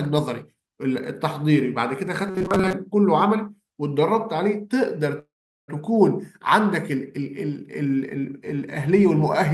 نظري ال- التحضيري بعد كده خدت المنهج كله عملي واتدربت عليه تقدر تكون عندك ال ال ال ال ال الاهليه والمؤهلات